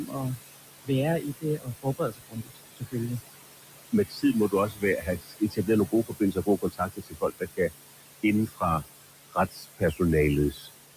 at være i det og forberede sig grundigt, selvfølgelig. Med tid må du også være, have etableret nogle gode forbindelser og gode kontakter til folk, der kan inden fra retspersonalets